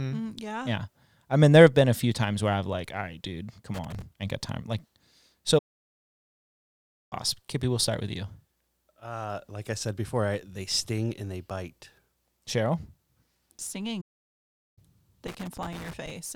Mm-hmm. Mm, yeah. Yeah. I mean, there have been a few times where I've like, all right, dude, come on, I ain't got time. Like, so wasps? Kippy, we'll start with you. Uh, like I said before, I, they sting and they bite. Cheryl? Stinging they can fly in your face,